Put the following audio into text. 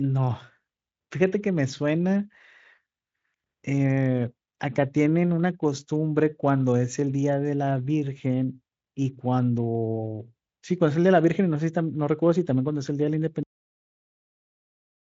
no, fíjate que me suena, eh, acá tienen una costumbre cuando es el Día de la Virgen y cuando, sí, cuando es el Día de la Virgen, y no sé si tam- no recuerdo si también cuando es el Día de la Independencia,